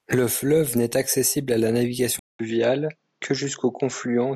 Le fleuve n'est accessible à la navigation fluviale que jusqu'au confluent